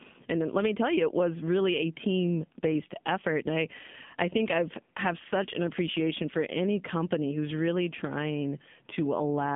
And let me tell you, it was really a team-based effort. And I, I think I've have such an appreciation for any company who's really trying to allow